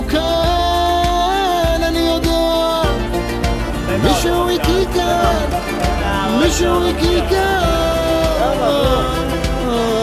אני יודע, מישהו איתי כאן, מישהו איתי כאן. אה?